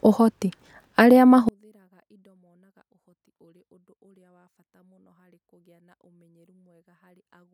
Ũhoti: Arĩa mahũthĩraga indo monaga ũhoti ũrĩ ũndũ ũrĩa wa bata mũno harĩ kũgĩa na ũmenyeru mwega harĩ